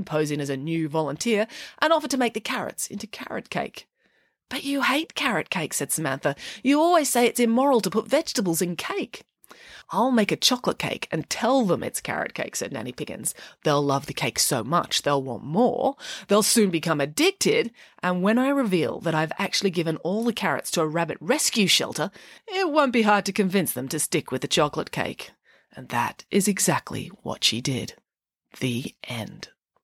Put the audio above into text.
posing as a new volunteer, and offer to make the carrots into carrot cake. But you hate carrot cake, said Samantha. You always say it's immoral to put vegetables in cake. I'll make a chocolate cake and tell them it's carrot cake, said Nanny Piggins. They'll love the cake so much, they'll want more. They'll soon become addicted. And when I reveal that I've actually given all the carrots to a rabbit rescue shelter, it won't be hard to convince them to stick with the chocolate cake. And that is exactly what she did. The end.